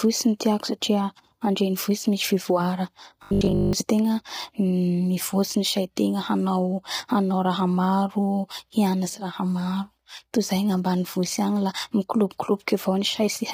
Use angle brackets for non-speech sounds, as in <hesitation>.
tia satria andrenivohitsy misy fivoara andrenivohitsy tegna <hesitation> uhm mivoatsy saitegna hanao raha maro; hianatsy raha maro toy zay gnambany vohitsy agny l mikilopikilopiky avao ny say tsy